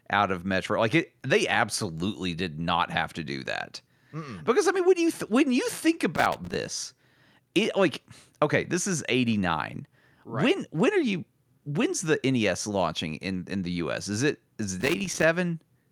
out of Metro. Like it, they absolutely did not have to do that. Mm-mm. Because I mean, when you th- when you think about this, it like okay, this is '89. Right. When when are you? When's the NES launching in in the U.S.? Is it is it '87?